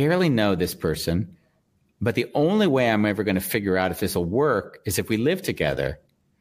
barely know this person. But the only way I'm ever going to figure out if this will work is if we live together.